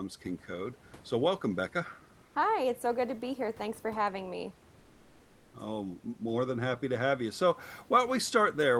Can Code. So welcome, Becca. Hi, it's so good to be here. Thanks for having me. Oh, more than happy to have you. So why don't we start there?